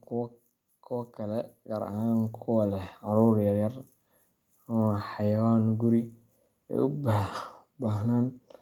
kuwa kale, gaar ahaan kuwa leh carruur yar yar ama xayawaan guri, ay u baahdaan